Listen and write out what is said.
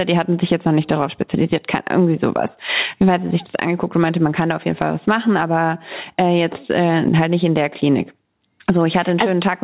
die hatten sich jetzt noch nicht darauf spezialisiert, kann irgendwie sowas. Weil sie sich das angeguckt und meinte, man kann da auf jeden Fall was machen, aber äh, jetzt äh, halt nicht in der Klinik. So, ich hatte einen also schönen Tag